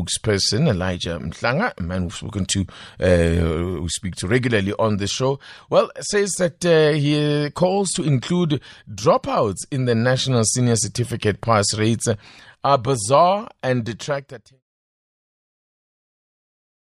spokesperson, Elijah Mhlanga, a man we've spoken to, we speak to regularly on the show, well, says that he calls to include dropouts in the National Senior Certificate pass rates are bizarre and detract attention from society's real